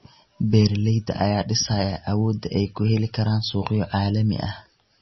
Beeralayda ayaa dhisaya awoodda ay ku heli karaan suuqyo caalami ah.